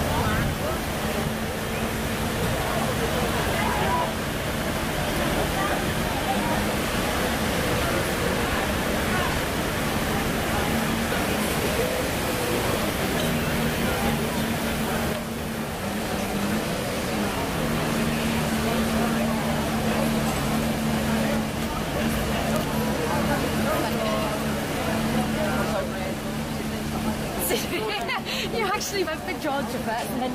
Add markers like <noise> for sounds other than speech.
<laughs> you actually went for Georgia first and then